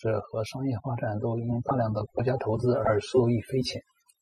施和商业发展都因大量的国家投资而受益匪浅。